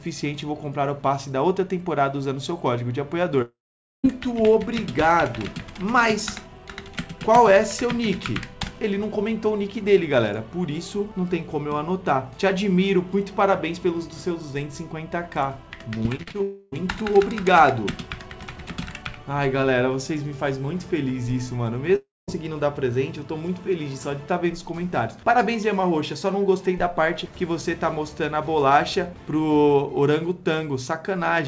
suficiente e vou comprar o passe da outra temporada usando seu código de apoiador. Muito obrigado. Mas qual é seu nick? ele não comentou o nick dele, galera. Por isso, não tem como eu anotar. Te admiro, muito parabéns pelos dos seus 250k. Muito, muito obrigado. Ai, galera, vocês me faz muito feliz isso, mano. Mesmo conseguindo dar presente, eu tô muito feliz só de estar tá vendo os comentários. Parabéns, Gema Roxa. Só não gostei da parte que você tá mostrando a bolacha pro orangotango. Sacanagem.